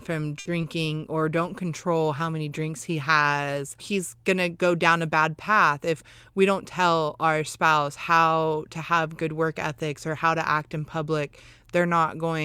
from drinking or don't control how many drinks he has, he's going to go down a bad path if we don't tell our spouse how to have good work ethics or how to act in public. They're not